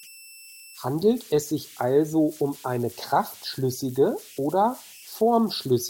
Handelt es sich also um eine kraftschlüssige oder formschlüssige